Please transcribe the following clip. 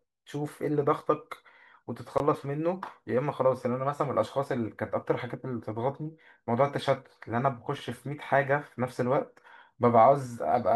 تشوف ايه اللي ضغطك وتتخلص منه يا اما خلاص يعني انا مثلا من الاشخاص اللي كانت اكتر حاجات اللي بتضغطني موضوع التشتت لان انا بخش في 100 حاجه في نفس الوقت ببقى عاوز ابقى